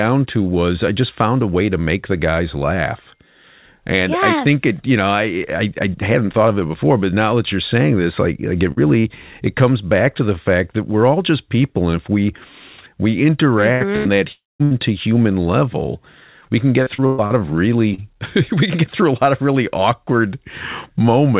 down to was I just found a way to make the guys laugh, and yes. I think it you know I, I, I hadn't thought of it before, but now that you're saying this, like like it really it comes back to the fact that we're all just people, and if we we interact mm-hmm. on that human to human level we can get through a lot of really we can get through a lot of really awkward moments.